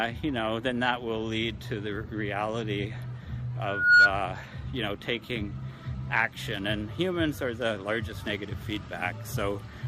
you know, then that will lead to the reality of, uh, you know, taking action. And humans are the largest negative feedback. So,